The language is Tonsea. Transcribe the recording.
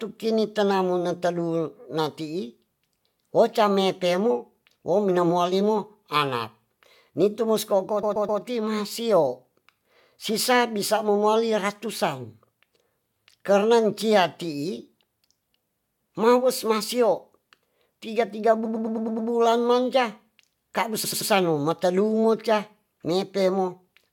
nitadu nati'i wocamepemu wo minoalimo anak nitu moskote masio sisa bisa momoali ratusan karna nciati'i mawes masio tiga tiga bulan manjah kakusanu matadumu mucah mepe mo